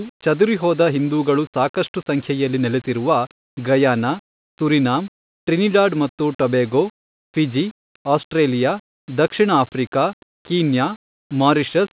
ಚದುರಿಹೋದ ಹಿಂದೂಗಳು ಸಾಕಷ್ಟು ಸಂಖ್ಯೆಯಲ್ಲಿ ನೆಲೆಸಿರುವ ಗಯಾನಾ, ಸುರಿನಾಮ್, ಟ್ರಿನಿಡಾಡ್ ಮತ್ತು ಟಬೇಗೋ, ಫಿಜಿ, ಆಸ್ಟ್ರೇಲಿಯಾ, ದಕ್ಷಿಣ ಆಫ್ರಿಕ, ಕೀನ್ಯಾ, ಮಾರಿಷಸ್